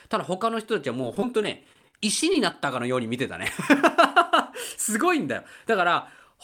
ただ他の人たちはもうほんとね、石になったかのように見てたね すごいんだよ。だから、